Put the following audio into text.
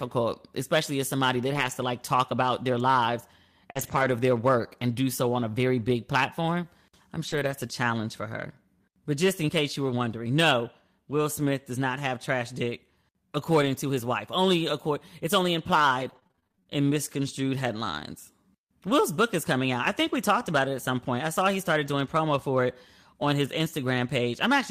difficult, especially as somebody that has to like talk about their lives as part of their work and do so on a very big platform. I'm sure that's a challenge for her. But just in case you were wondering, no, Will Smith does not have trash dick, according to his wife. Only accord, it's only implied in misconstrued headlines. Will's book is coming out. I think we talked about it at some point. I saw he started doing promo for it on his Instagram page. I'm actually